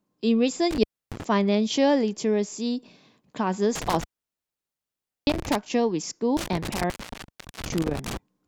in recent financial literacy classes traction with school